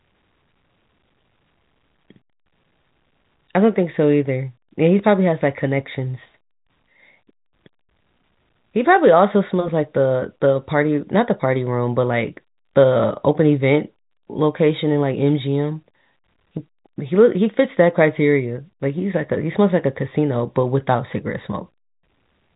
I don't think so either. Yeah, he probably has like connections. He probably also smells like the the party, not the party room, but like the open event location in like MGM. He he look he fits that criteria. Like he's like a he smells like a casino, but without cigarette smoke.